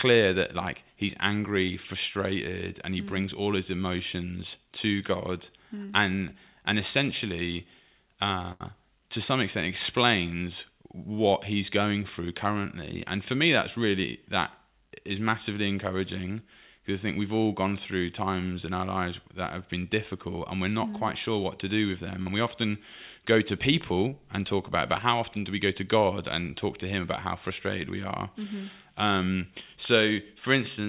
clear that like he's angry, frustrated, and he mm. brings all his emotions to God, mm. and and essentially, uh, to some extent, explains what he's going through currently. And for me, that's really that is massively encouraging. Because I think we've all gone through times in our lives that have been difficult and we're not mm. quite sure what to do with them. And we often go to people and talk about it, but how often do we go to God and talk to Him about how frustrated we are? Mm-hmm. Um, so, for instance,